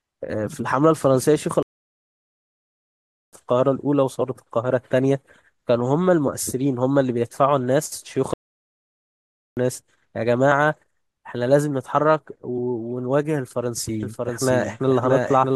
آه، في الحملة الفرنسية شيوخ القاهرة الأولى وثورة القاهرة الثانية كانوا هم المؤثرين هم اللي بيدفعوا الناس شيوخ للناس يا جماعة احنا لازم نتحرك و- ونواجه الفرنسيين احنا احنا اللي هنطلع